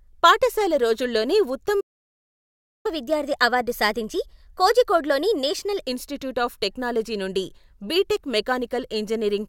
పాఠశాల రోజుల్లోనే ఉత్తమ విద్యార్థి అవార్డు సాధించి, కోజికోడ్లోని నేషనల్ ఇన్స్టిట్యూట్ ఆఫ్ టెక్నాలజీ నుండి బిటెక్ మెకానికల్ ఇంజనీరింగ్